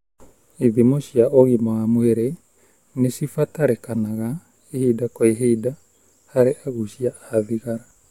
Ithimo cia ũgima wa mwĩrĩ nĩ cibatarĩkanaga ihinda kwa ihinda harĩ agucia a thigara.